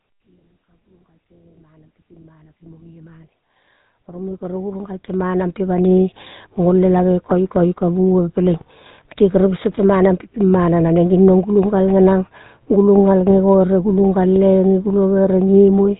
tiamong neng ka gulongal temanampe banoi ngol elaveko koikoiko buove peleng mute kere biso lemanampe ping mana na neng nginong ngulol gal ngenang, ngulol gal ngego ere ngulo ngal ngegulove ere ngiemoi